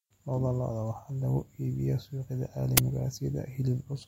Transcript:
Lo'da lo'da waxaa lagu iibiyaa suuqyada caalamiga ah sidii hilib cusub.